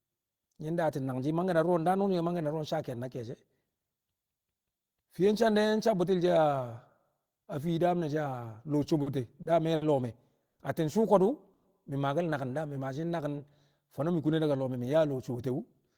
nyi̱ daati̱n nangshi̱ mangke̱ na du̱ro̱ ndaa nu̱nsu̱nge̱ mangke̱ na du̱ro̱ nsaa ke̱e̱di̱ na ke̱e̱shi̱ fiye san de̱ nsabu̱ti̱l she̱ a fii daam ne̱ she̱ a fii sobote da me̱ lo̱o̱ me̱ atti̱n suu ko̱du̱ mi̱ maake̱l naki̱n da mi̱ maashi̱n naki̱n fo̱no̱ mi̱ kune daga lo̱o̱ me̱ mi̱ yaa a fii sobote wu̱